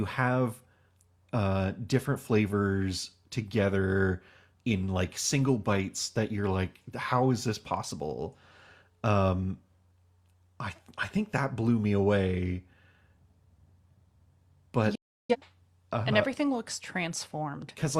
have uh different flavors together in like single bites that you're like how is this possible? Um I I think that blew me away. But Uh, and everything looks transformed. Cuz